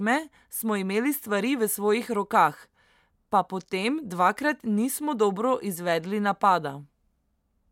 smo imeli stvari v svojih rokah, pa potem dvakrat nismo dobro izvedli napada.